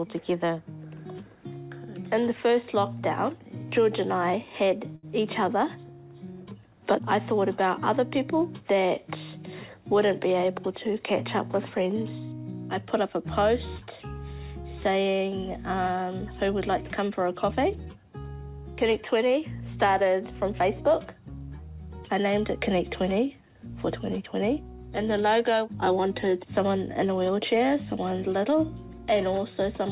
together. In the first lockdown, George and I had each other, but I thought about other people that wouldn't be able to catch up with friends. I put up a post saying um, who would like to come for a coffee. Connect 20 started from Facebook. I named it Connect 20 for 2020. and the logo, I wanted someone in a wheelchair, someone little, and also someone